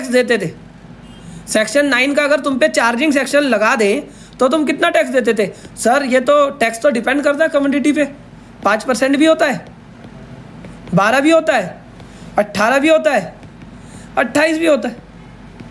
देते थे section nine का अगर तुम पे चार्जिंग सेक्शन लगा दें तो तुम कितना टैक्स देते थे सर ये तो टैक्स तो डिपेंड करता है कम्युनिटी पे पाँच परसेंट भी होता है बारह भी होता है अट्ठारह भी होता है अट्ठाईस भी होता है